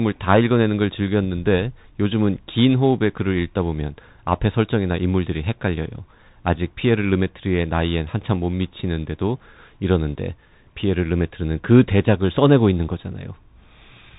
다 읽어내는 걸 즐겼는데 요즘은 긴 호흡의 글을 읽다 보면 앞에 설정이나 인물들이 헷갈려요. 아직 피에르 르메트르의 나이엔 한참 못 미치는데도 이러는데 피에르 르메트르는 그 대작을 써내고 있는 거잖아요.